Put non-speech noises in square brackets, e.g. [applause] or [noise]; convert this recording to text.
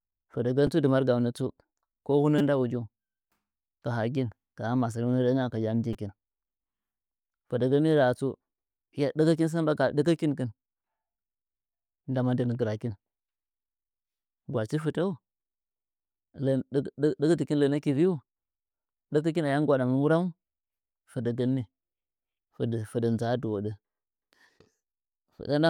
Fɚdɚgɚn tsu dɨmadɨgaunɚ tsu nda ujiung ka hagin kaha masɚniung aka yam njikin fɚdɚgɚn ni raa tsu hɚya ɗɚkɚkɨn sɚ mbagaya ɗɚkɚkinkɨn ndama dɨu gɨrakin gwadchi fɨ tɚu [hesitation] ndɨɗa